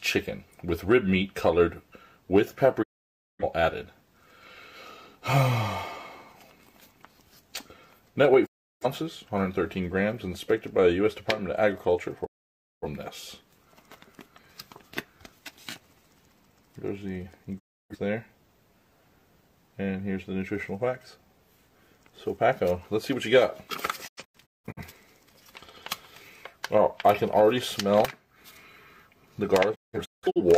chicken with rib meat colored with paprika added. Net weight ounces, 113 grams, inspected by the U.S. Department of Agriculture for wholesomeness. There's the there. And here's the nutritional facts. So Paco, let's see what you got. oh, I can already smell the garlic and herb. It's got a little